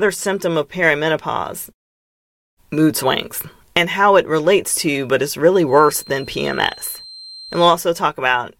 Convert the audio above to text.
symptom of perimenopause mood swings and how it relates to, but it's really worse than PMS. And we'll also talk about